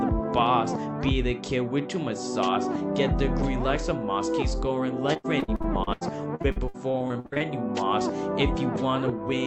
the boss. Be the kid with too much sauce. Get the green like some moss. Keep scoring like Randy Moss. Whip a and brand new moss. If you wanna win,